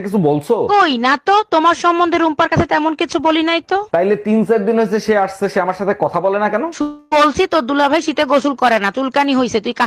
কিছু বলছো কই না তো তোমার সম্বন্ধে রুম্পার কাছে তেমন কিছু বলি নাই তো তাইলে তিন চার দিন হয়েছে সে আসছে সে আমার সাথে কথা বলে না কেন বলছি তোর দুলাভাই শীতে গোসল করে না চুলকানি হয়েছে তুই কাছে